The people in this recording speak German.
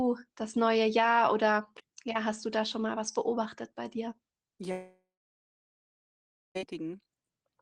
du das neue Jahr oder ja, hast du da schon mal was beobachtet bei dir? Ja, bestätigen.